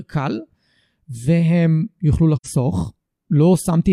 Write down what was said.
קל, והם יוכלו לחסוך. לא שמתי